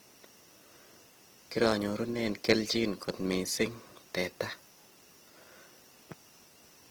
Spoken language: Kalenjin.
kironyorunen kelchin kot mising teta,